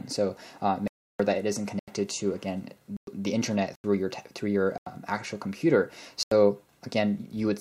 So uh, make that it isn't connected to, again, the, the internet through your, through your um, actual computer. So again, you would